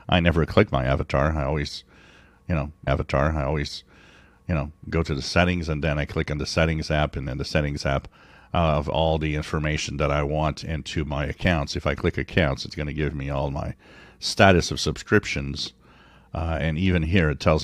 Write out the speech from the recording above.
I never click my avatar. I always, you know, go to the settings and then I click on the settings app and then the settings app uh, of all the information that I want into my accounts. If I click accounts, it's going to give me all my status of subscriptions. Uh, and even here, it tells